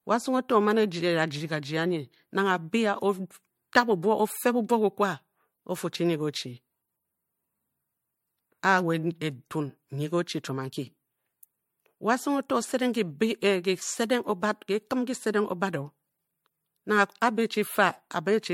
wasung oto o- man e-da jijoka jii anyi, nang a- bi a o ta bubuo, o- fe bubuo kikwa, ofu chi nyi ke o-chi, a- na etun nyi nke o-chi chiom anki wasung, o to osedeng kibe kisedeng o- bad, keh kim bisedeng o- bad o nang a a be e- chi fa, a- be echi